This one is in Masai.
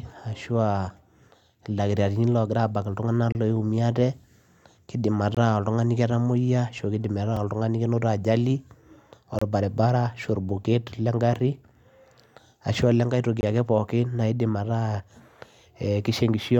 ashua ildakitarini loogiraa abak ilntunganak ooumiate kidim ataa ketqmoyiaa ashua ajali oo baribara ashuaa olengae toki ake naikoo enkishui